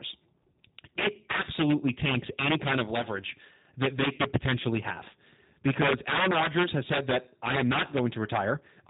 it absolutely tanks any kind of leverage that they could potentially have. Because Aaron Rodgers has said that I am not going to retire.